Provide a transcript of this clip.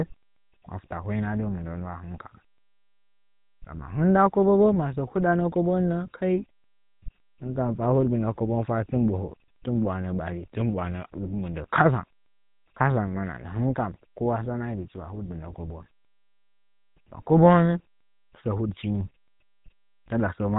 mafta hwainada mɨndɚ wa hɨn kam ndama hɨn nda kobo bo masɚ hiɗanɚ kobon nɚɚ bo kai hɨn kamfa huɗgɨnɚ kobon tin ɓoho tɨn ɓwahana mɨndɚ kadzang kadzaig mwananɚ kowawa tsamagɨchi huɗa